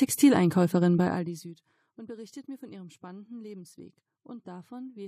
Textileinkäuferin bei Aldi Süd und berichtet mir von ihrem spannenden Lebensweg und davon, wie